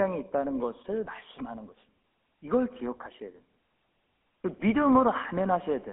있다는 것을 말씀하는 것입니다. 이걸 기억하셔야 됩니다. 믿음으로 아멘하셔야